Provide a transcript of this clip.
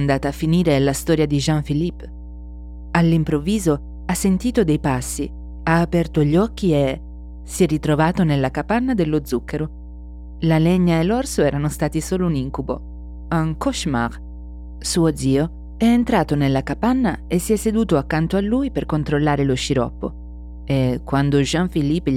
andata a finire la storia di Jean-Philippe? All'improvviso ha sentito dei passi, ha aperto gli occhi e si è ritrovato nella capanna dello zucchero. La legna e l'orso erano stati solo un incubo, un cauchemar. Suo zio è entrato nella capanna e si è seduto accanto a lui per controllare lo sciroppo. E quando Jean-Philippe gli